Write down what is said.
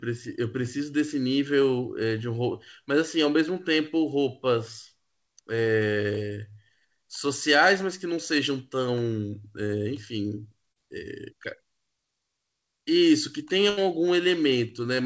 preci eu preciso desse nível é, de roupa. Mas, assim, ao mesmo tempo, roupas é, sociais, mas que não sejam tão, é, enfim. é, ca- isso, que tenham algum elemento, né,